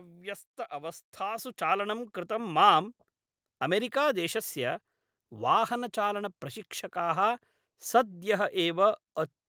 अस्तव्यस्तअवस्थासु चालनं कृतं माम् अमेरिकादेशस्य वाहनचालनप्रशिक्षकाः सद्यः एव